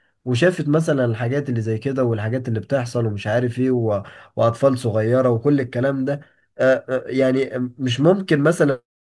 وشافت مثلا الحاجات اللي زي كده والحاجات اللي بتحصل ومش عارف ايه و... واطفال صغيرة وكل الكلام ده اه، اه، يعني مش ممكن مثلا